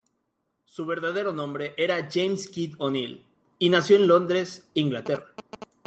Su verdadero nombre era James Keith O'Neill, y nació en Londres, Inglaterra.